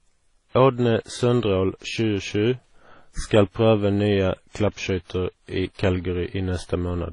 Ådne Søndrål (27) skal prøve nye klappskøyter i Calgary i neste måned.